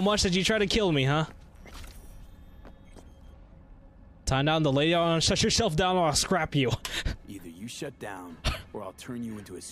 much that you try to kill me, huh? Time down the lady on shut yourself down or I'll scrap you. Either you shut down or I'll turn you into a